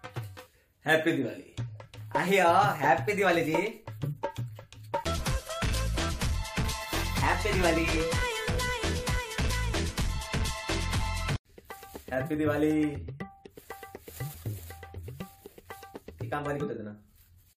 happy Diwali आहियो happy Diwali जी happy Diwali happy Diwali काम वाली को दे देना